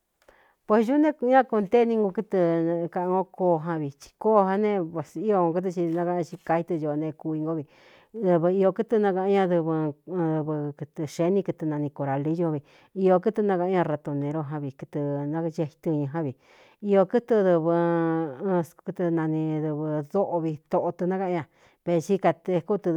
Pēsu ne ñá kuꞌntee ningu kítɨ kaꞌan ó kóo ján vi tsi kóó jan ne ío ōn kɨtɨ i nakaꞌanña i kaí tɨ ñoo ne kuingo vi dɨvɨ iō kɨtɨ nákaꞌan ñadɨvɨdɨvɨ kɨtɨ xēé ni kɨtɨ nani corāliliú vi iō kɨtɨ nákaꞌan ña ratunēriú ján vi kɨtɨ nacetɨ ña ján vi iō kɨtɨ dɨvɨkɨtɨ nani dɨvɨ dôꞌo vi toꞌo tɨ nakaꞌán ña veci katēkú tɨ